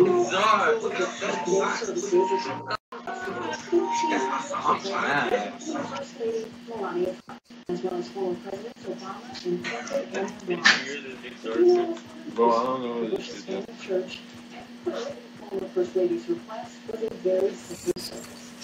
Well, I don't know. This is the church. And the First Lady's request was a very simple service.